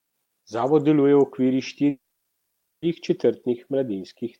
Zavod deluje v okviru štirih četrtnih mladinskih